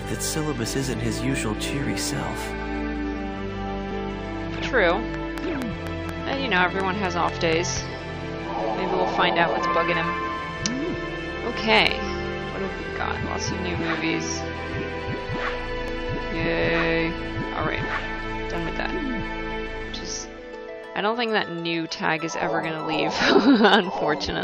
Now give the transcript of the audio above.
It's odd that Silabus isn't his usual cheery self. True. And you know, everyone has off days. Maybe we'll find out what's bugging him. Okay. What have we got? Lots of new movies. Yay. Alright. Done with that. I don't think that new tag is ever going to leave, unfortunately.